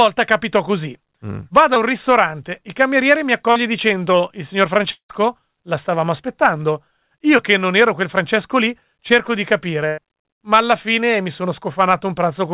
volta capitò così mm. vado a un ristorante il cameriere mi accoglie dicendo il signor Francesco la stavamo aspettando io che non ero quel Francesco lì cerco di capire, ma alla fine mi sono scofanato un pranzo